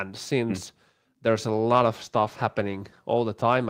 And since mm. there's a lot of stuff happening all the time,